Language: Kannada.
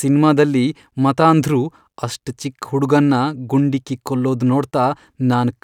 ಸಿನ್ಮಾದಲ್ಲಿ ಮತಾಂಧ್ರು ಅಷ್ಟ್ ಚಿಕ್ ಹುಡ್ಗನ್ನ ಗುಂಡಿಕ್ಕಿ ಕೊಲ್ಲೋದ್ ನೋಡ್ತಾ ನಾನ್